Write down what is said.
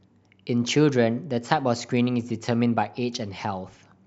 in children the type of screening is determined by age and health